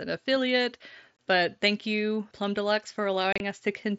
an affiliate. But thank you, Plum Deluxe, for allowing us to